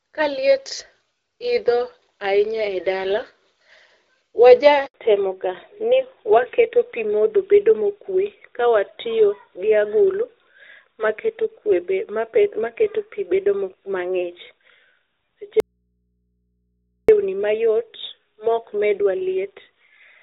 ka liet idho ahinya e dala, waja temo ga ni waketo pii modho bedo mokue ka watiyo gi agulu maketo kwe bedo maketo pii bedo mang'ich. Seche lewni mayot mok medwa liet.